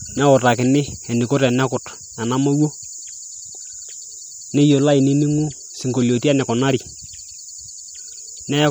neutakini eniko tenekut enamowuo, neyiolo ainining'u sinkolioiti enikunari. Neeku